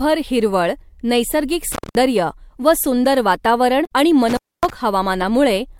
हिरवळ, नैसर्गिक सौन्दर्य व सुंदर वातावरण आणि हवामानामुळे